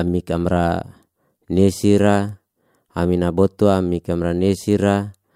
ami kamra nesi ra amina botu a mika manansir a